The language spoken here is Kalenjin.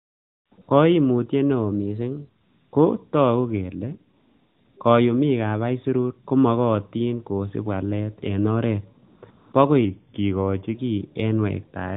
Koimutye neo missing ko togu kele koyumik ab aisurut komochotin kosiib walet en oret bokoi kikochi kiy en wektaet.